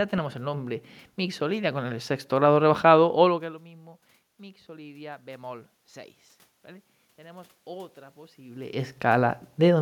tenemos el nombre. Mixolidia con el sexto grado rebajado o lo que es lo mismo, mixolidia bemol 6. ¿vale? Tenemos otra posible escala de